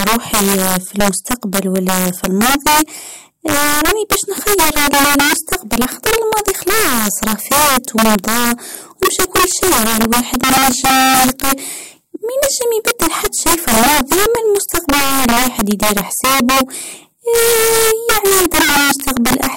خيروني بنتحكم في احلامي ولا في احلام لخرين راني نتحكم في النام تاعي اماش تاع الناس باش نفهمني فيهم انا ليه نحرمهم منهم راه كل واحد مسؤول على روحو خلي الناس يعيشو ويحلمو كي حبو وانا نتحكم فأحلامي واحد ما يدخلو